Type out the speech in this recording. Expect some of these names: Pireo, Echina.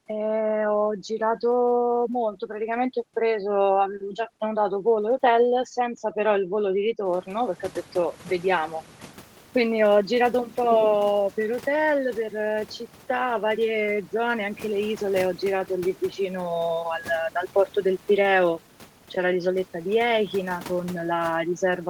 e ho girato molto, praticamente ho preso, avevo già prenotato volo e hotel senza però il volo di ritorno, perché ho detto vediamo. Quindi ho girato un po' per hotel, per città, varie zone, anche le isole. Ho girato lì vicino al- dal porto del Pireo, c'era l'isoletta di Echina con la riserva